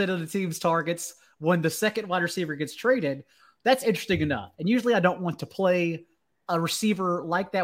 of the team's targets when the second wide receiver gets traded, that's interesting enough. And usually I don't want to play a receiver like that